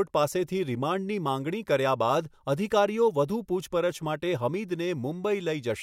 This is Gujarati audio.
પાસેથી રિમાન્ડની માંગણી કર્યા બાદ અધિકારીઓ વધુ પૂછપરછ માટે હમીદને મુંબઈ લઈ જશે.